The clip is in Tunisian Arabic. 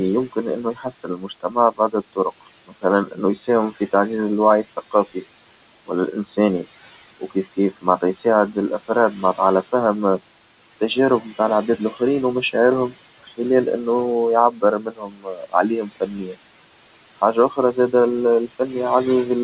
يمكن إنه يحسن المجتمع بعدة طرق، مثلًا إنه يساهم في تعزيز الوعي الثقافي والإنساني، وكيف كيف معنتا يساعد الأفراد معنتا على فهم تجارب متاع العباد الآخرين ومشاعرهم من خلال إنه يعبر منهم عليهم فنيًا حاجة أخرى زادا الفن يعزز